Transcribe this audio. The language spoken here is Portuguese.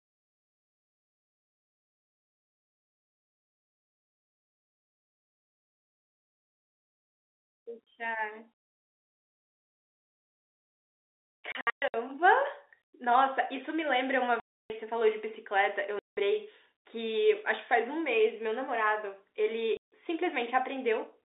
Já. Caramba! Nossa, isso me lembra uma você falou de bicicleta, eu lembrei que acho que faz um mês, meu namorado, ele simplesmente aprendeu